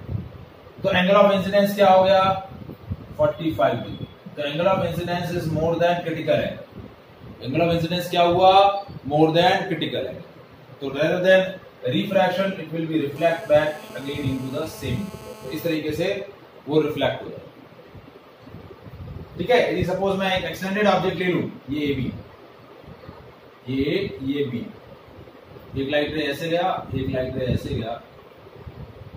तो angle of incidence क्या हो गया 45 डिग्री तो angle of incidence is more than critical angle angle of incidence क्या हुआ मोर देन क्रिटिकल एंगल तो rather than refraction it will be reflect back again into the same तो इस तरीके से वो रिफ्लेक्ट हो जाएगा ठीक है यदि सपोज मैं एक एक्सटेंडेड ऑब्जेक्ट ले लू ये ए बी ये ये बी एक लाइट रे ऐसे गया एक लाइट रे ऐसे गया